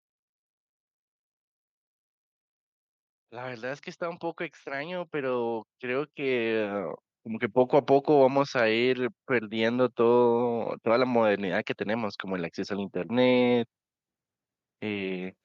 La verdad es que está un poco extraño, pero creo que eh, como que poco a poco vamos a ir perdiendo todo, toda la modernidad que tenemos, como el acceso al internet, eh,